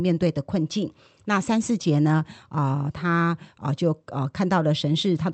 面对的困境，那三四节呢啊他啊就啊看到了神是他的